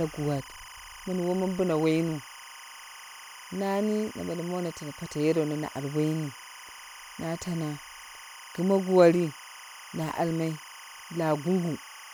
la guwat. Mini wo min bina woinui. Nani na ɓale mone tano pate yerono na al woini. Na tana gima guwa yi na almai la gungu.